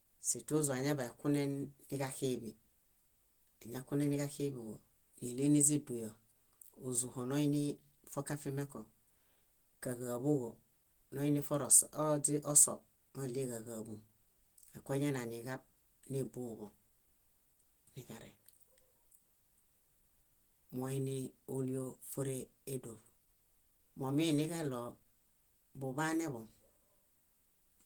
sítuĵur añaḃaikunen niġaxiiḃi. Añakuneniġaxiiḃiġo, níli niźiduyo, ózuho noinifokafimeko, káġaḃuġo noiniforoso źi- o- oso, móɭieġaġaḃun, koañananiġab nibuḃõ niġareŋ. Moini óliofore édoṗ. Momiiniġaɭo buḃaneḃom,